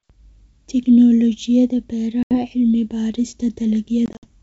Tignoolajiyada Beeraha Cilmi-baarista dalagyada.